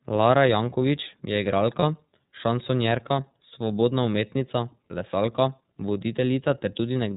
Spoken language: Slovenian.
Lara Jankovič je igralka, šansonjerka, svobodna umetnica, plesalka, voditeljica ter tudi